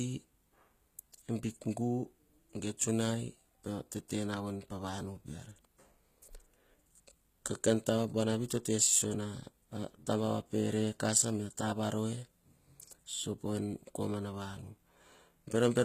eh big gu ge tsunai tetena von pavanu peara. Kain taba buanavi to te sisio na. Taba va pe rekasa geva pe roe en komana vanu berobero